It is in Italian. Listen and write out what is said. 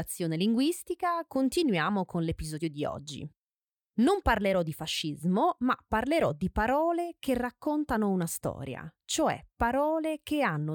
linguistica, continuiamo con l'episodio di oggi. Non parlerò di fascismo, ma parlerò di parole che raccontano una storia, cioè parole che hanno